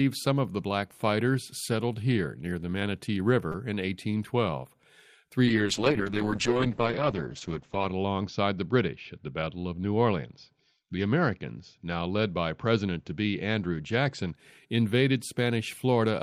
some of the black fighters settled here near the Manatee River in 1812. Three years later, they were joined by others who had fought alongside the British at the Battle of New Orleans. The Americans, now led by President to be Andrew Jackson, invaded Spanish Florida